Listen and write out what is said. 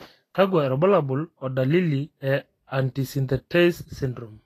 kakwa irbulabol o dalili e Antisynthetase syndrome?